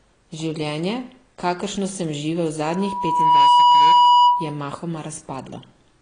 Življenje, kakršno sem živel zadnjih petindvajset let, je mahoma razpadlo.